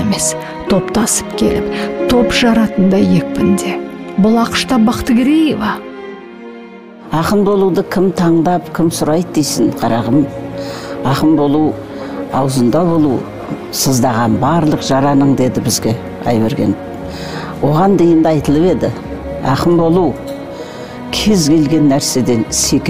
емес топтасып келіп топ жаратындай екпінде бұл ақышта бақтыгереева ақын болуды кім таңдап кім сұрайды дейсің қарағым ақын болу аузында болу сыздаған барлық жараның деді бізге айберген оған дейін де айтылып еді ақын болу кез келген нәрседен секем